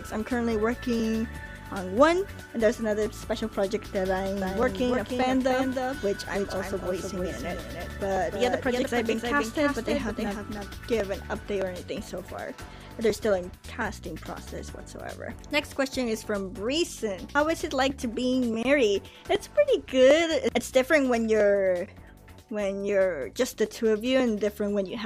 I'm currently working on one, and there's another special project that I'm working, a fan dub, which I'm also voicing in it. But the other projects I've been casted, but they have not given an update or anything so far. They're still in casting process whatsoever. Next question is from Breeson. How is it like to being married? It's pretty good. It's different when you're when you're just the two of you and different when you